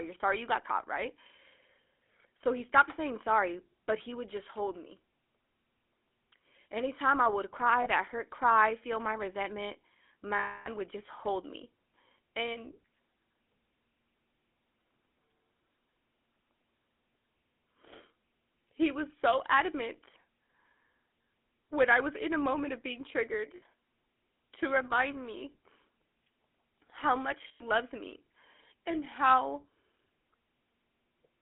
You're sorry you got caught, right? So he stopped saying sorry, but he would just hold me. Anytime I would cry, that hurt cry, feel my resentment, my would just hold me. And he was so adamant when I was in a moment of being triggered to remind me how much he loves me and how